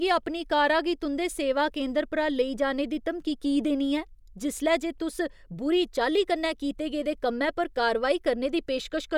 गी अपनी कारा गी तुं'दे सेवा केंदर परा लेई जाने दी धमकी की देनी ऐ जिसलै जे तुस बुरी चाल्ली कन्नै कीते गेदे कम्मै पर कारवाई करने दी पेशकश